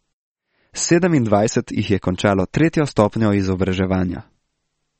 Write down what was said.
Sedemindvajset jih je končalo tretjo stopnjo izobraževanja.